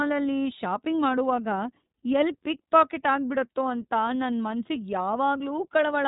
ಮಾಲಲ್ಲಿ shopping ಮಾಡೋವಾಗ ಎಲ್ಲ್ pickpocket ಆಗ್ಬಿಡತ್ತೋ ಅಂತ ನನ್‌ ಮನ್ಸಿಗ್ ಯಾವಾಗ್ಲೂ ಕಳವಳ